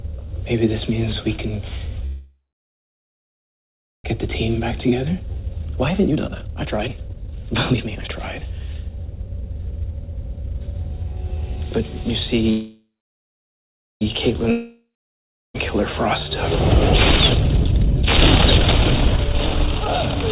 Maybe this means we can get the team back together? Why haven't you done that? I've tried. Believe me, I've tried. But you see, Caitlin's Killer Frost took.